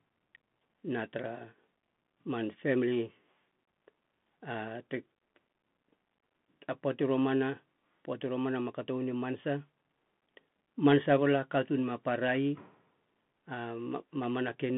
na tara man femili. a poata i romana poata i romana ma kato uanei i manasa. Manasa bala a katuun ma parai a mamanake